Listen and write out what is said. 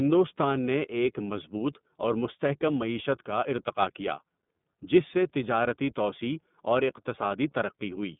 ہندوستان نے ایک مضبوط اور مستحکم معیشت کا ارتقا کیا، جس سے تجارتی توسیع اور اقتصادی ترقی ہوئی۔